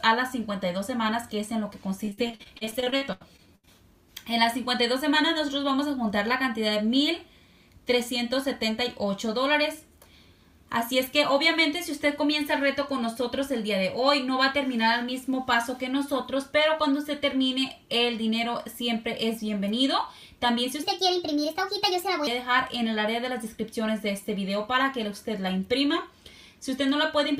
a las 52 semanas, que es en lo que consiste este reto. En las 52 semanas nosotros vamos a juntar la cantidad de 1.378 dólares Así es que obviamente si usted comienza el reto con nosotros el día de hoy, no va a terminar al mismo paso que nosotros, pero cuando se termine, el dinero siempre es bienvenido. También si usted quiere imprimir esta hojita, yo se la voy a dejar en el área de las descripciones de este video para que usted la imprima. Si usted no la puede